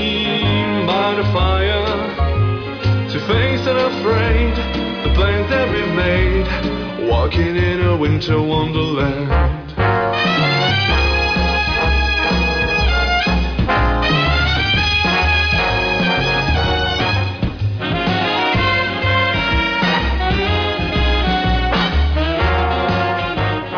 dream by the fire To face unafraid the plans that we've made Walking in a winter wonderland